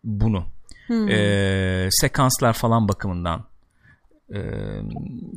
bunu. Hmm. E, sekanslar falan bakımından. E,